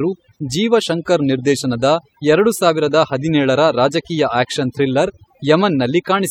ಜೀವ ಶಂಕರ್ ನಿರ್ದೇಶನದ ಎರಡು ಸಾವಿರದ ಹದಿನೇಳರ ರಾಜಕೀಯ ಆಕ್ಷನ್ ಥ್ರಿಲ್ಲರ್ ಯಮನ್ನಲ್ಲಿ